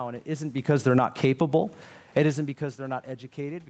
and it isn't because they're not capable, it isn't because they're not educated,